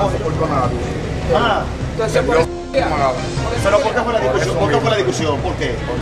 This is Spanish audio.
hace por nadie. Ah, entonces por madre. ¿Pero por qué fue la discusión? ¿Por qué fue la discusión? ¿Por qué? Porque